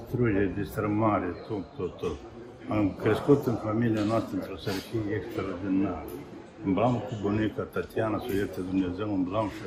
distruge, distrămare, tot, tot, tot. Am crescut în familia noastră într-o sărăcie extraordinară. Umblam cu bunica Tatiana, să ierte Dumnezeu, umblam și